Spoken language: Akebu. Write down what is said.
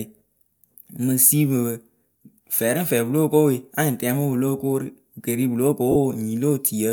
mɨŋ simipɨ fɛriŋfɛ pɨ lóo ko we anyɩ tɛmɨpɨ lóo korɨ keri pɨlokowo nyii lotiyǝ